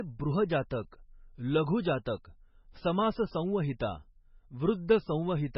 Brihajjataka, Laghujataka, Samasasamhita, Vriddhasamhita